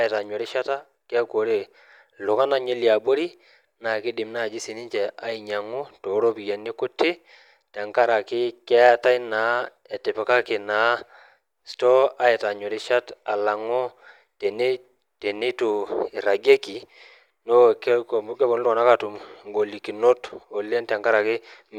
aitaanyu erishata. keeku ore, iltungana ninye liabori naakidim sii ninche ainyiang'u tooropiyiani kuti, tenkaraki keetae naa, etipikaki naa store aitaanyu erishata. alang'u teneitu irajieki, kepuonu iltunganak aatum igolikinot oleng tenkaraki,